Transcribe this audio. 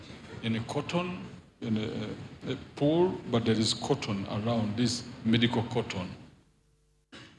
in a cotton, in a, a pool, but there is cotton around, this medical cotton.